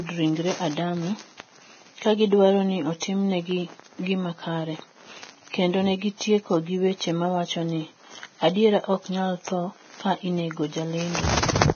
ringre Adame, ka gidwaro ni otimnegi gima kare, kendo ne gitieko gi weche mawacho ni, "Adiera ok nyal tho ka inego jalendo":